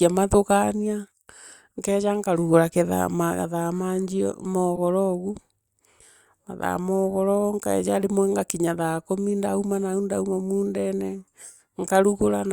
mathuganio. nkeeja nkarugura mathaa ma jio. mathaa moogori oou. mathaa moogoro nkeja vimwe ngakinya thaa kumi nduuma nau ndaumo muundene nkavuguria